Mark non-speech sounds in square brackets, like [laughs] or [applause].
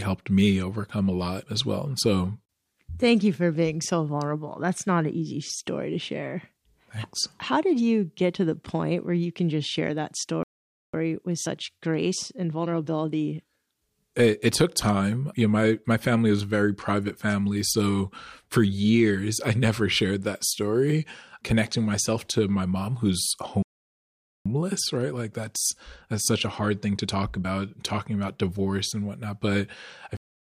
helped me overcome a lot as well. And so, thank you for being so vulnerable. That's not an easy story to share. Thanks. How did you get to the point where you can just share that story with such grace and vulnerability? It, it took time. You know, my my family was a very private family, so for years I [laughs] never shared that story connecting myself to my mom who's homeless, right? Like that's that's such a hard thing to talk about, talking about divorce and whatnot. But I